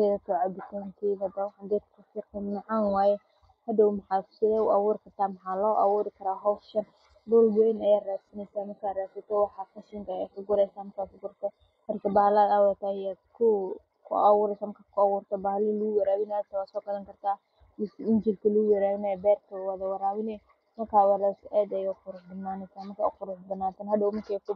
biyaahedana macan waye, dul weyn aya radsaneysa bahalaha aa wadhato aya lagu abura, inaba